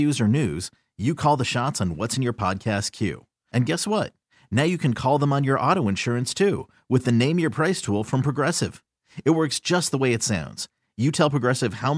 or news, you call the shots on What's in Your Podcast queue. And guess what? Now you can call them on your auto insurance too with the Name Your Price tool from Progressive. It works just the way it sounds. You tell Progressive how